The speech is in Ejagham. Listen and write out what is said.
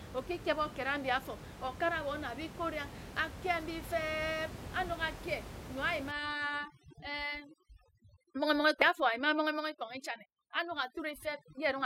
akok oki keb okek onyi afor okara abor na abi kurq akr mbi feb. anok ake nyor ayi ma eb mmon mmon ikeng afor ayima mmon mmon ikong nchane anok aturi feb ye erong